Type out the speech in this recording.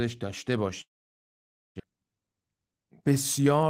داشته باشه بسیار